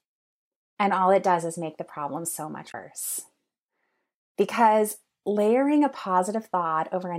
And all it does is make the problem so much worse. Because layering a positive thought over a